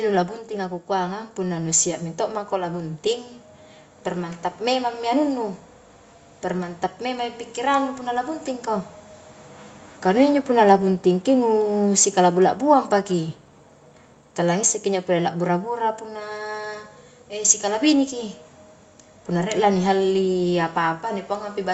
nu la bunting a ku kuangang, punna nu siap minto' mako la bunting, permantap memang mi anunnu, permantap memangmi pikkirannu punna labuntingko, ka nu iya injo punna la buntingki nu sikala'bu-la'buang paki, tala ngisse kinjo pole la bura-bura punna sikalibini ki, punna rie lani halli apa-apa ni paungngang pi